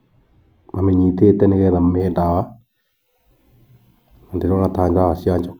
mamĩnyitĩte nĩgetha mamĩhe ndawa, na ndĩrona tarĩ ndawa cia joka.